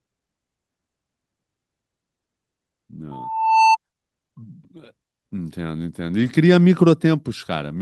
Não, entendo, entendo. E cria microtempos, cara.